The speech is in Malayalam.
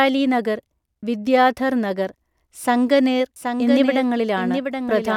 നഗർ, വിദ്യാധർ നഗർ, സംഗനേർ എന്നിവിടങ്ങളിലാണ് പ്രധാന